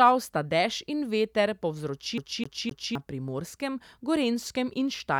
sta dež in veter povzročila na Primorskem, Gorenjskem in